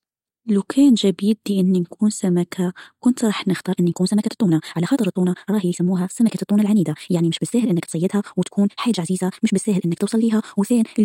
لو كان جه بيدي إني نكون سمكه كنت راح نختار إني نكون سمكة التونه على خاطر التونه راهي يسموها سمكه التونه العنيده يعني مش بالساهل انك تصيدها وتكون حاجه عزيزه مش بالساهل أنك توصل لها. وثان الجود